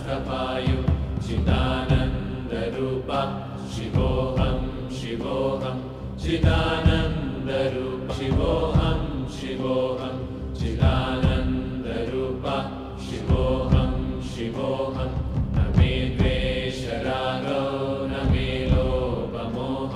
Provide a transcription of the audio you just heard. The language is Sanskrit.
चिदानन्दरूपा शिवोऽहं शिवोऽहं चिदानन्दरूपा शिवोऽहं शिवोऽहम्